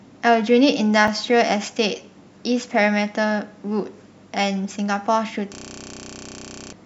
Aljunied Industrial Estate East Perimeter Road and Singapore Shooting